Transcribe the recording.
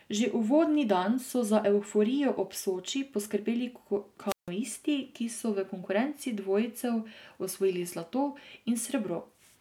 Že uvodni dan so za evforijo ob Soči poskrbeli kanuisti, ki so v konkurenci dvojcev osvojili zlato in srebro.